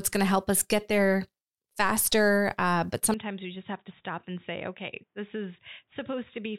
going to help us get there faster. Uh, but sometimes we just have to stop and say, okay, this is supposed to be